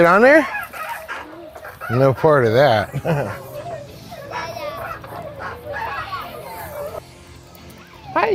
on there? No part of that. Hi,